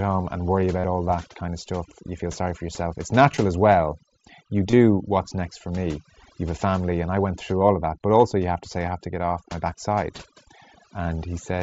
at home and worry about all that kind of stuff, you feel sorry for yourself. It's natural as well. You do what's next for me. You have a family, and I went through all of that. But also, you have to say, I have to get off my backside. And he said,